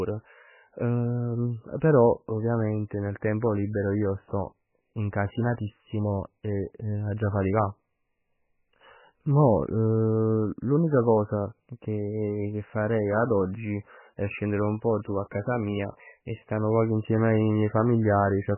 Però ovviamente nel tempo libero io sto incasinatissimo e aggia faticà. Mo l'unica cosa che farei ad oggi è scendere un pò giù a casa mia e sta nu poc insieme i miei familiari,